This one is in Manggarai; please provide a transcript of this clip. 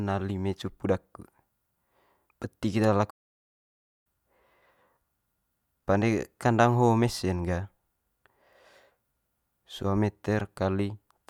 hena lime cupu daku beti keta laku Pande kandang ho mese'n gah sua meter kali